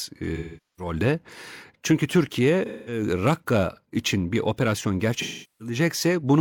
e, rolde. Çünkü Türkiye e, Rakka için bir operasyon gerçekleştirilecekse